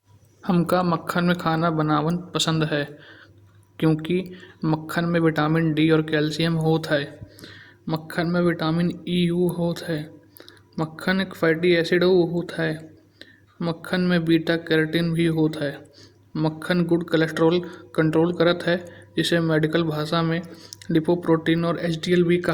हमका मक्खन मा खाना बनावन पसंद है क्योकि मक्खन में विटामिन डी औऱ कैल्शियम होत है। मक्खन में विटामिन ई उ होत है। मक्खन एक फैटी ऐसिड होत ह। मक्खन में बीटा कैरोटिन भी होत है। मक्खन गुड कोलेस्ट्रॉल कंट्रोल करत है इसे मेडिकल भाषा में डीपो प्रोटीन औऱ एसडीएल भी